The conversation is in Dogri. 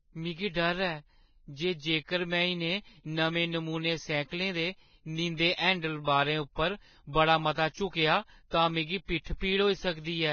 मिगी डर ऐ जे जेकर मैं इ'नें नमें-नमूने सैह्कलें दे नींदे हैंडलबारें उप्पर बड़ा मता झुकेआ तां मिगी पिट्ठ पीड़ होई सकदी